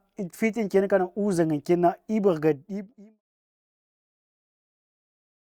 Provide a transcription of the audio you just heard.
tafitan ken kana uzhannya anken haga maga discrabiya dinnya kaka nda neche